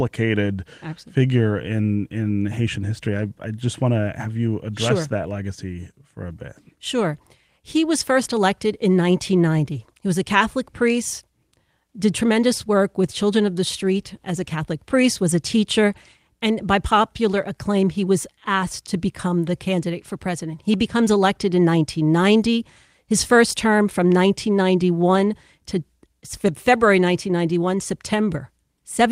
complicated Absolutely. figure in in Haitian history. I, I just want to have you address sure. that legacy for a bit. Sure. He was first elected in 1990. He was a Catholic priest did tremendous work with children of the street as a Catholic priest, was a teacher, and by popular acclaim, he was asked to become the candidate for president. He becomes elected in 1990. His first term from 1991 to February 1991, September. Seven